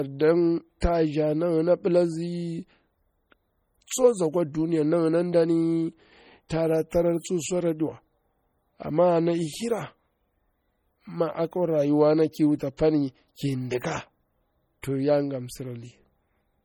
ta zihana ginia zi tsu akwa duniya. Ama akwa rayuwa ki wuta ki dika to yam na sanki.